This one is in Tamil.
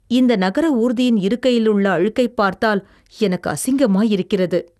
இந்த நகர ஊர்தியின் இருக்கையிலுள்ள அழுக்கைப் பார்த்தால் எனக்கு அசிங்கமாயிருக்கிறது